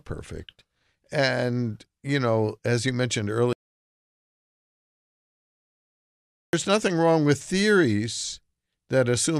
perfect. And you know, as you mentioned earlier there's nothing wrong with theories that assume